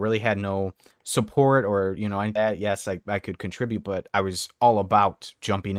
really had no support or you know anything that. Yes, I, I could contribute, but I was all about jumping